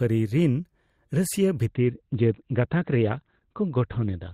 ᱠᱟᱹᱨᱤ ᱨᱤᱱ ᱨᱟᱹᱥᱭᱟᱹ ᱵᱷᱤᱛᱤᱨ ᱡᱟᱹᱛ ᱜᱟᱛᱟᱠ ᱨᱮᱭᱟᱜ ᱠᱚ ᱜᱚᱴᱷᱚᱱ ᱮᱫᱟ ᱾